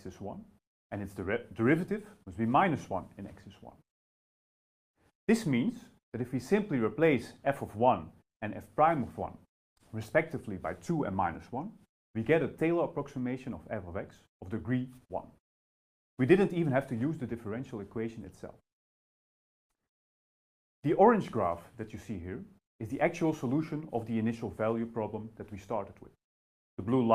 is 1, and its der derivative must be minus 1 in x is 1. This means that if we simply replace f of 1 and f prime of 1, respectively by 2 and minus 1, we get a Taylor approximation of f of x of degree 1. We didn't even have to use the differential equation itself. The orange graph that you see here is the actual solution of the initial value problem that we started with. The blue